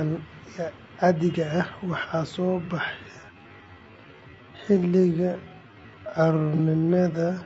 ee caadiga ah waxay soo baxaan xilliga carruurnimada